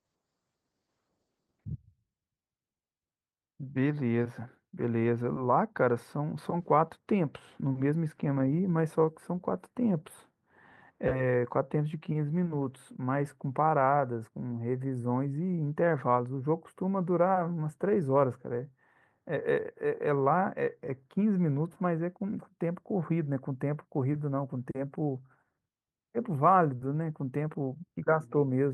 Beleza, beleza. Lá, cara, são, são quatro tempos, no mesmo esquema aí, mas só que são quatro tempos. É, quatro tempos de 15 minutos, mas com paradas, com revisões e intervalos. O jogo costuma durar umas três horas, cara. É, é, é- é lá, é, é 15 minutos, mas é com, com tempo corrido, né? Com tempo corrido não, com tempo, tempo válido, né? Com tempo que gastou mesmo.